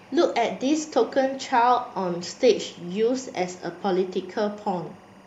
look at this token child on stage used as a political pawn